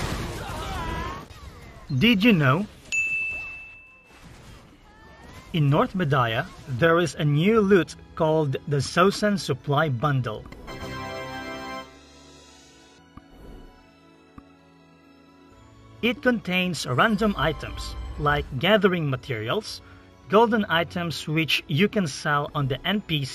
Did you know? In North Medaya, there is a new loot called the Sosan Supply Bundle. It contains random items like gathering materials, golden items which you can sell on the NPC